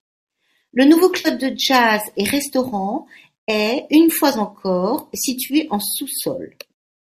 Le nouveau club de jazz et restaurant est une fois encore situé en sous-sol.